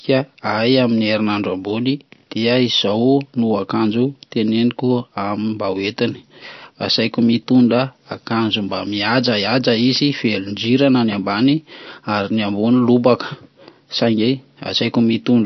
ahy amin'ny herinandro ambony dia izao ny akanjo teneniko aminy hoentiny, asaiko mitondra akanjo mba mihajahaja izy, velon-drirana ny ambaniny ary ny ambony lobaka, saingy asiako mitondra